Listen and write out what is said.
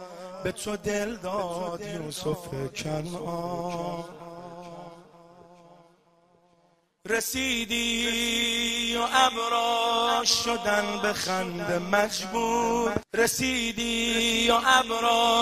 به تو دل داد یوسف کنان رسیدی و ابرا شدن به خنده مجبور رسیدی و ابرا